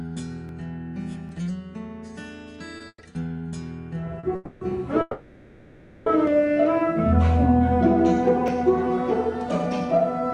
Thank you.